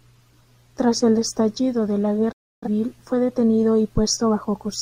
Tras el estallido de la Guerra civil fue detenido y puesto bajo